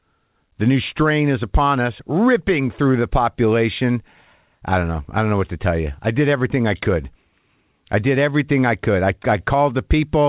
The new strain is upon us, ripping through the population. I don't know. I don't know what to tell you. I did everything I could. I did everything I could. I, I called the people,